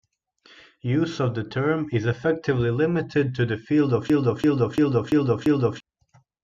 Use of the term is effectively limited to the field of